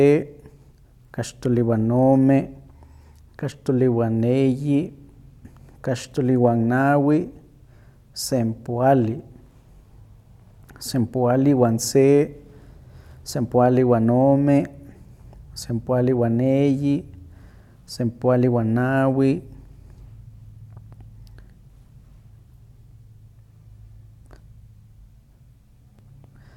se, kaxtoli iwan ome, kaxtoli iwan eyi, kaxtoli iwan nawi, sempoalli, sempoalli iwan se, sempoalli iwan ome, sempoalli iwan eyi, sempoalli iwan nawi,